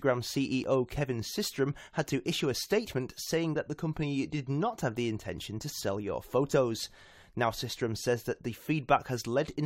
CEO Kevin Systrom had to issue a statement saying that the company did not have the intention to sell your photos. Now, Systrom says that the feedback has led